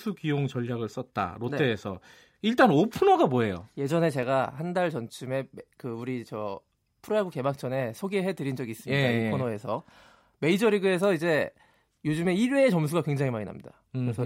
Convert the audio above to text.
기용 전략을 썼다. 네. 롯데에서. 네. 일단 오프너가 뭐예요? 예전에 제가 한 달 전쯤에 그 우리 저 프로야구 개막 전에 소개해 드린 적이 있습니다. 예, 이 예. 코너에서 메이저리그에서 이제 요즘에 1회 점수가 굉장히 많이 납니다. 그래서